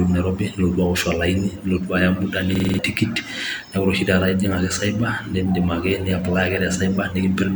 alo Nairobi nilo aosh olaini, nilotu aya muda ninya tikit. Naaku oreshi taata ijing' ake cyber nindim ake niapply ake te cyber nikimprintaki